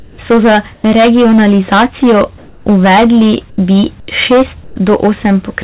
So za regionalizacijo, uvedli bi šest do osem